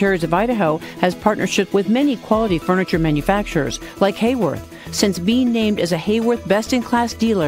Interiors of Idaho has partnership with many quality furniture manufacturers like Haworth. Since being named as a Haworth best in class dealer,